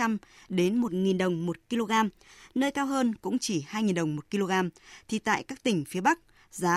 đến 1.000 đồng 1 kg, nơi cao hơn cũng chỉ 2.000 đồng 1 kg, thì tại các tỉnh phía Bắc giá